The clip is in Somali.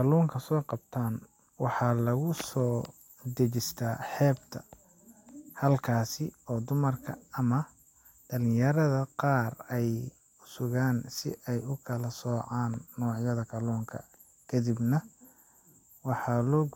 kalluunka soo qabtaan, waxa lagu soo dejistaa xeebta, halkaas oo dumarka ama dhalinyarada qaar ay ku sugaan si ay u kala soocaan noocyada kalluunka. Kadib, waxaa loo